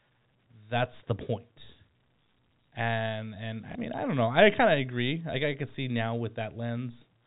that's the point. And and I mean I don't know I kind of agree like I could see now with that lens,